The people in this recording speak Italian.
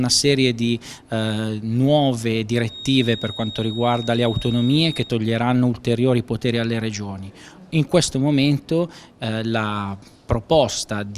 una serie di eh, nuove direttive per quanto riguarda le autonomie che toglieranno ulteriori poteri alle regioni. In questo questo momento eh, la proposta